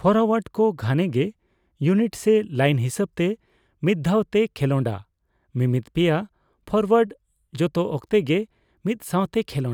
forward ᱠᱚ ᱜᱷᱟᱱᱮᱜᱮ unit ᱥᱮ ᱞᱟᱭᱤᱱ ᱦᱤᱥᱟᱹᱵᱛᱮ ᱢᱤᱫᱫᱷᱟᱣ ᱛᱮᱭ ᱠᱷᱮᱞᱚᱸᱰᱟ, ᱢᱤᱢᱤᱫ ᱯᱮᱭᱟ ᱯᱷᱚᱨᱳᱣᱟᱨᱰ ᱡᱚᱛᱚ ᱚᱠᱛᱮ ᱜᱮ ᱢᱤᱫᱥᱟᱣᱛᱮ ᱠᱷᱮᱞᱚᱸᱰᱟ